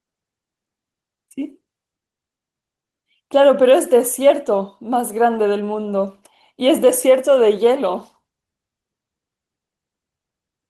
Sí. Claro, pero es desierto más grande del mundo. Y es desierto de hielo.